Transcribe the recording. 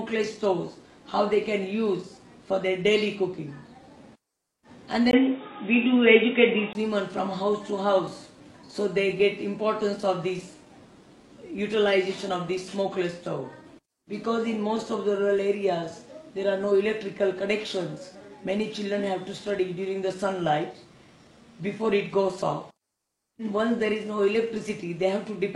smokeless stoves, how they can use for their daily cooking. And then we do educate these women from house to house so they get importance of this utilization of this smokeless stove. Because in most of the rural areas, there are no electrical connections. Many children have to study during the sunlight before it goes off. Once there is no electricity, they have to depend